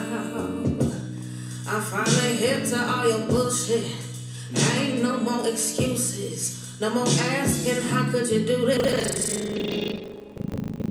I finally hit to all your bullshit. Ain't no more excuse. No more asking, how could you do this?